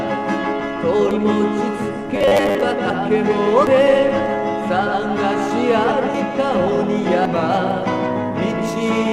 いりもちつけ竹持て探し歩いた鬼山道